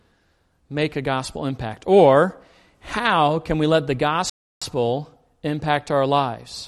make a gospel impact? Or, how can we let the gospel impact our lives?